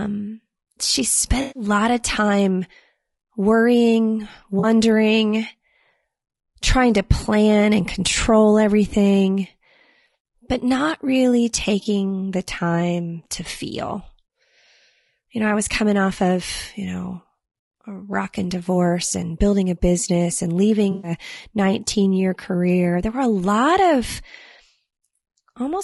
Um, she spent lot of time worrying, wondering, trying to plan and control everything, but not really taking the time to feel. You know, I was coming off of, you know, a and divorce and building a business and leaving 19 year career. There were a lot of almost